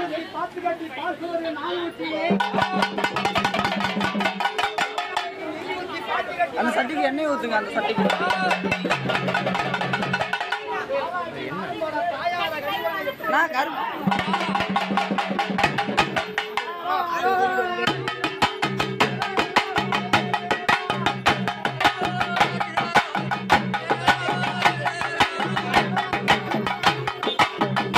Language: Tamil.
பார்த்து கட்டி பார்த்து ஒரு நாள் ஊற்றியே அந்த சட்டிக்கு எண்ணெய் ஊத்துங்க அந்த சட்டிக்கு நான் கரு